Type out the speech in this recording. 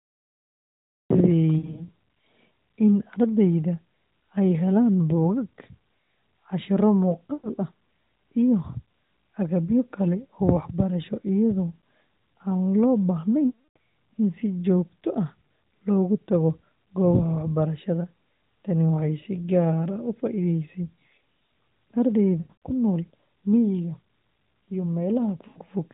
fududeeyay in ardayda ay helaan buugaag, casharro muuqaal ah, iyo agabyo kale oo waxbarasho iyadoo aan loo baahnayn in si joogto ah loogu tago goobaha waxbarashada. Tani waxay si gaar ah u faa’iideysay ardayda ku nool miyiga iyo meelaha fog fog